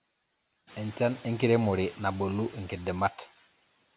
enchan enkiremore nabolu inkidimat